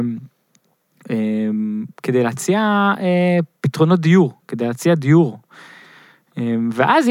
אה, כדי להציע אה, פתרונות דיור, כדי להציע דיור. ואז